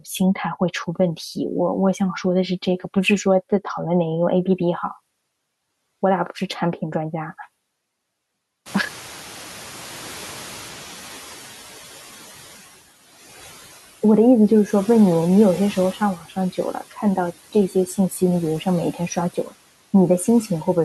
心态会出问题。我我想说的是这个，不是说在讨论哪一个 APP 好，我俩不是产品专家。我的意思就是说，问你，你有些时候上网上久了，看到这些信息，你比如像每一天刷久了，你的心情会不会